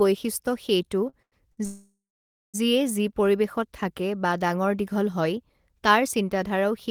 বৈশিষ্ট্য সেইটো যিয়ে যি পৰিৱেশত থাকে বা ডাঙৰদীঘল হয় তাৰ চিন্তাধাৰাও